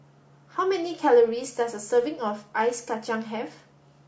how many calories does a serving of ice Kacang have